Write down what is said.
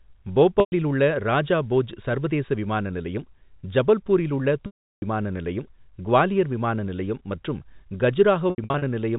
போபாலில் உள்ள ராஜா போஜ் சர்வதேச விமான நிலையம், ஜபல்பூரில் உள்ள விமான நிலையம், குவாலியர் விமான நிலையம் மற்றும் கஜுராஹோ விமான நிலையம்